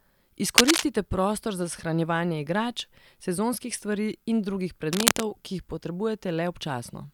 Izkoristite prostor za shranjevanje igrač, sezonskih stvari in drugih predmetov, ki jih potrebujete le občasno.